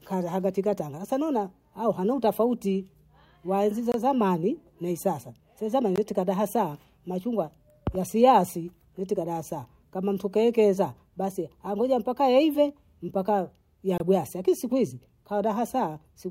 kahadatika Tanga asema nani?, au hamna utofauti waizoza zamani ne sasa, sezamani eti hata kadaasa machungwa yasiasi eti kadasa, kama ntu kekeza basi angoje mpaka yaive, mpaka yabwasi, lakini siku hizi kadaasa, siku